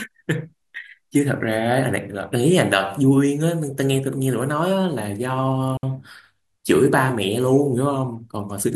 chứ thật ra á, là đợt đấy là đợt vui á tôi nghe tôi nghe tụi nó nói á, là do chửi ba mẹ luôn hiểu không còn hồi xưa